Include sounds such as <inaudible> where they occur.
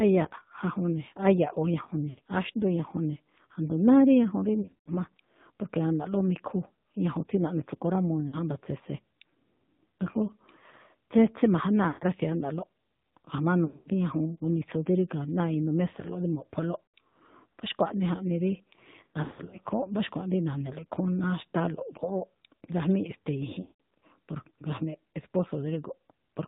á yaja juun ne̱, á ya̱ꞌwo̱ ñajuun ne̱, á xndú ñajuun ne̱, jndo náá rí ñajuun rí nikujma, porque ana̱ꞌlóꞌ mikhu ñajuun tsí naꞌnetsakunrámuu ne̱ jámba̱ tsetse, kajngó tsetse ma̱ja̱náa gracia ana̱ꞌlóꞌ ga̱jma̱á n <hesitation> uu dí ñajuun gunitsu dí ríga̱ ná inuu mésa̱ꞌlóꞌ dí mo̱ꞌpholóꞌ. Mbá xkuaꞌnii jaꞌnii dí na̱tha̱nlo̱ꞌ ikhúúnꞌ, mbá xkuaꞌnii na̱ne̱lo̱ꞌ ikhúúnꞌ, ná xtáálo̱ꞌ goꞌwóꞌ gajmí i̱ji̱nꞌ, por- ga̱jmi̱ꞌ esposo drégo̱ꞌ, porque